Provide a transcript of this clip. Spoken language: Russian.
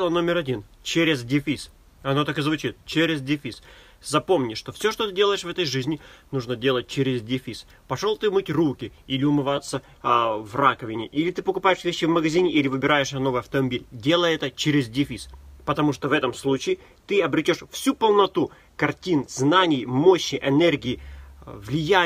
номер один. Через дефис. Оно так и звучит. Через дефис. Запомни, что все, что ты делаешь в этой жизни, нужно делать через дефис. Пошел ты мыть руки или умываться а, в раковине, или ты покупаешь вещи в магазине, или выбираешь новый автомобиль. Делай это через дефис. Потому что в этом случае ты обретешь всю полноту картин, знаний, мощи, энергии, влияния,